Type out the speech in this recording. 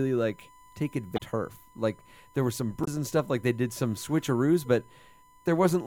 like take advantage turf. Like there were some bridges and stuff like they did some switcheroos, but there wasn't